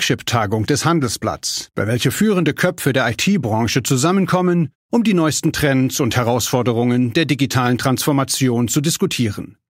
IT-Flagship-Tagung des Handelsblatts, bei welcher führende Köpfe der IT-Branche zusammenkommen, um die neuesten Trends und Herausforderungen der digitalen Transformation zu diskutieren.